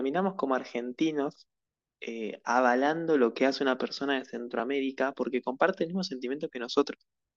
Terminamos como argentinos eh, avalando lo que hace una persona de Centroamérica porque comparte el mismo sentimiento que nosotros.